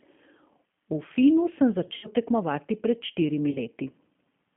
V finnu sem začel tekmovati pred štirimi leti.